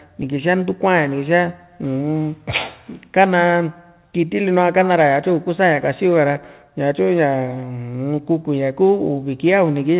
nikiá ntu kua´n ña ni kiisia uu-n kana kitili nu´a kana ra ña tyu ii kusaña kasiyo ka ra ñatyu ñaa ukuiña kuu uvi kii a uni kii